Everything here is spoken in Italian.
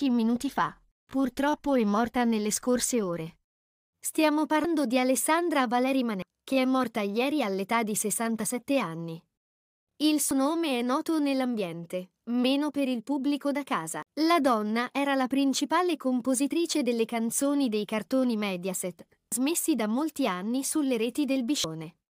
minuti fa. Purtroppo è morta nelle scorse ore. Stiamo parlando di Alessandra Valeri Manera, che è morta ieri all'età di 67 anni. Il suo nome è noto nell'ambiente, meno per il pubblico da casa. La donna era la principale compositrice delle canzoni dei cartoni Mediaset, trasmessi da molti anni sulle reti del Biscione.